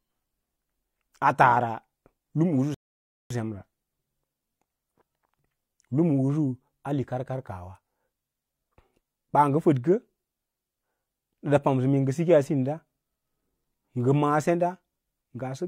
a taare lumuꞌusu semra lumu usu a likarkar kaahwa ɓaa ngə fədkə ɗəɗa pamsə mee ngə sikaa sinɗa ngə masenɗa ngə sək